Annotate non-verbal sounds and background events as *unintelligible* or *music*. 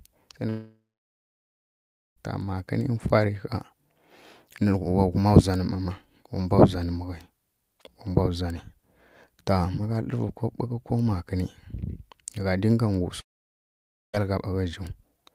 sai nǝ Ta makǝnǝ, nfwarǝ ƙha *unintelligible* wa mbwa ndzwa nǝ mughai, wa mbwa ndzwa nǝ má gha lǝrǝ ko ɓughǝ ko makǝnǝ nǝ gha dinga nggu swu nggalǝ gha ɓaw kaijaw.